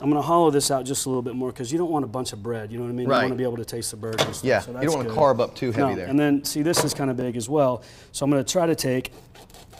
i'm going to hollow this out just a little bit more because you don't want a bunch of bread you know what i mean right. you want to be able to taste the burger yeah so you don't want to carb up too heavy no. there and then see this is kind of big as well so i'm going to try to take